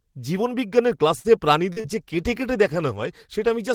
জীববিজ্ঞানের ক্লাসে প্রাণীদের যে কেটে কেটে দেখানো হয় সেটা আমি